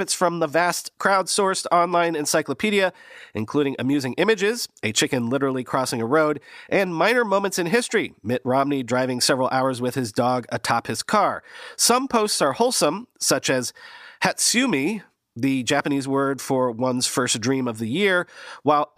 from the vast crowdsourced online encyclopedia, including amusing images, a chicken literally crossing a road, and minor moments in history, Mitt Romney driving several hours with his dog atop his car. Some posts are wholesome, such as Hatsumi, the Japanese word for one's first dream of the year, while